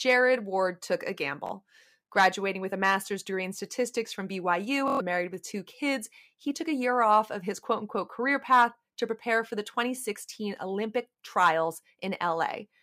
Jared Ward took a gamble. Graduating with a master's degree in statistics from BYU and married with two kids, he took a year off of his quote unquote career path to prepare for the 2016 Olympic trials in LA